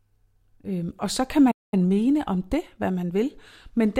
Øhm, og så kan man mene om det, hvad man vil, men